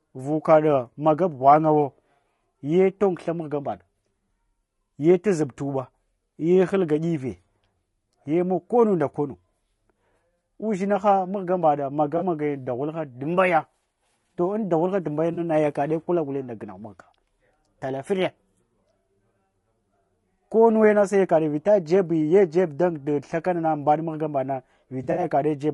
vuka ɗa magab ghwanwo ye tong tha mghga mɓaɗa ye ta zhiɓ ta uɓa ye hal gaɗive ye mog konu nda konu, uzhin ha mghga mɓa ɗa maga magayin dagholga tmɓaya to an dagholga tmbaya na na yakaɗe, kul nda gnau mghga talla fire, konu na se yankaɗe vita jebi jebi dan nagut tha mɓaɗ mghga mbaɗa